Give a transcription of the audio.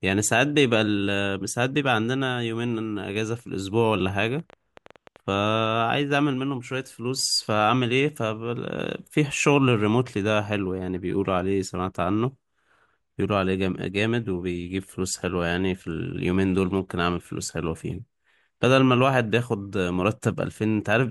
يعني ساعات بيبقى ال... ساعات بيبقى عندنا يومين اجازة في الاسبوع ولا حاجة فعايز اعمل منهم شوية فلوس فاعمل ايه فبل... في الشغل الريموتلي ده حلو يعني بيقولوا عليه سمعت عنه بيقولوا عليه جام- جامد وبيجيب فلوس حلوة يعني في اليومين دول ممكن اعمل فلوس حلوة فيهم بدل ما الواحد بياخد مرتب 2000 انت عارف